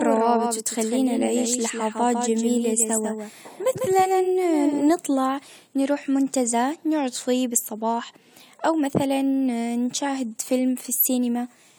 الروابط وتخلينا نعيش لحظات جميلة سوا مثلا نطلع نروح منتزة نعد شوية بالصباح او مثلا نشاهد فيلم في السينما